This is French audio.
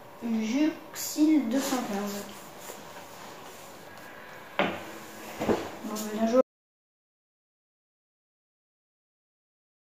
Juxil 215. Bon, bien joué